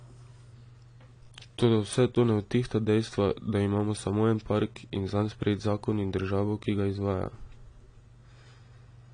Toda vse to ne odtehta dejstva, da imamo samo en park in zanj sprejet zakon in državo, ki ga izvaja.